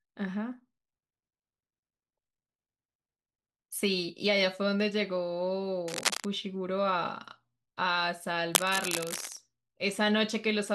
Ajá. Sí, y allá fue donde llegó Fushiguro a, a salvarlos. Esa noche que los